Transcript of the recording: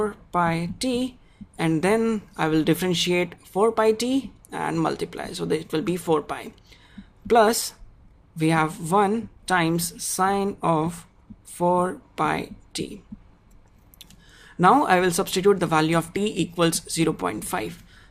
pi t and then I will differentiate 4 pi t and multiply so it will be 4 pi plus we have 1 times sine of 4 pi t. Now I will substitute the value of t equals 0.5.